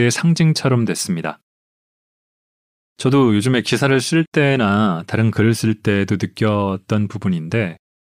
상징처럼 됐습니다. 저도 요즘에 기사를 쓸 때나 다른 글을 쓸 때도 느꼈던 부분인데